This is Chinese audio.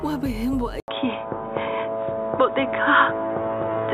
我袂肯回去，无得卡，这